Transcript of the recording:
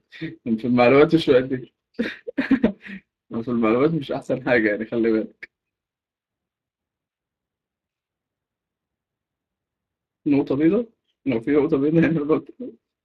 في المعلومات شوية بس المعلومات مش أحسن حاجة يعني خلي بالك نقطة بيضاء لو في نقطة بيضاء هيعمل نقطة